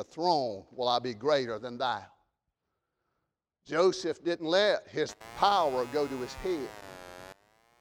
throne will I be greater than thou. Joseph didn't let his power go to his head.